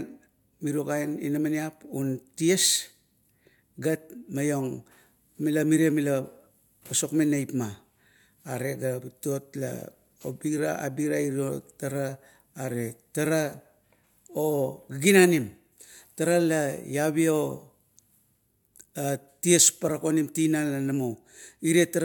mirio kaen inamaniap un ties gat maiong mirie la pasokmeng neipma. Are ga titot ga obira, obira irio tara are tara ogignanim. Tara la lavio ties kan onim tinan la lamo. Irie tara